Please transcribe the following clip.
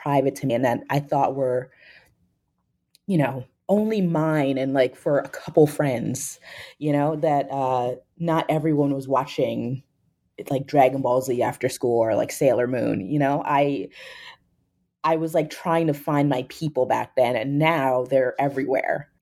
private to and that I thought were, you know, only mine and like for a couple friends, you know, that uh, not everyone was watching like Dragon Ball Z after school or like Sailor Moon, you know. I I was like trying to find my people back then and now they're everywhere.